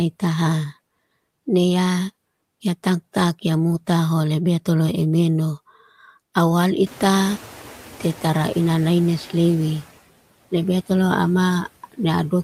kai taha. Nea yatantak yamutaho lebetolo emeno. Awal ita, tetara ina naini sliwi. Lebetolo ama neadok